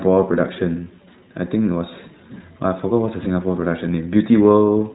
Singapore production I think it was I forgot what's the Singapore production name beauty world